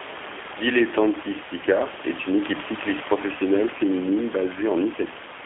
Dilettantistica est une équipe cycliste professionnelle féminine basée en Italie.